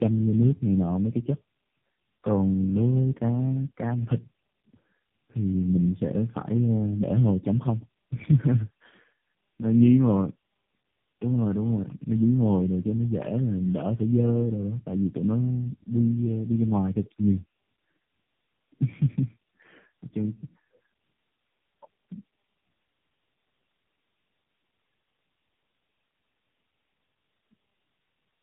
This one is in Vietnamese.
chăm vô nước này nọ mấy cái chất còn đối với cá cá ăn thịt thì mình sẽ phải ờ, để hồ trống không nó dí mồi đúng rồi đúng rồi nó dí mồi rồi cho nó dễ rồi đỡ phải dơ rồi đó tại vì tụi nó đi ờ, đi ra ngoài cực nhiều nói chung